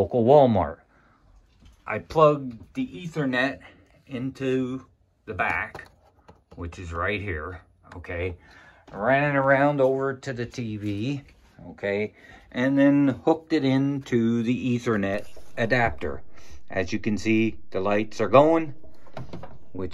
local Walmart. I plugged the Ethernet into the back which is right here, okay? Ran it around over to the TV, okay? And then hooked it into the Ethernet adapter. As you can see, the lights are going, which